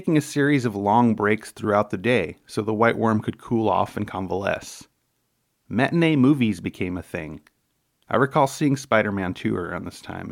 taking a series of long breaks throughout the day so the white worm could cool off and convalesce. Matinee movies became a thing. I recall seeing Spider Man 2 around this time,